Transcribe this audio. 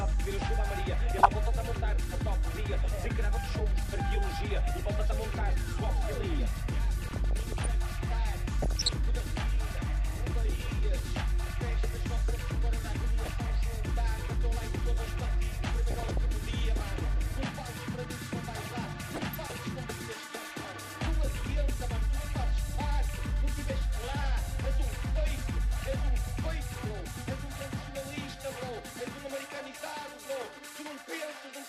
pedir ajuda a Maria. Ela volta a montar, a top dia,